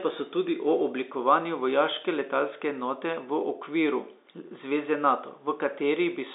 pa so tudi o oblikovanju vojaške letalske enote v okviru zveze Nato, v kateri bi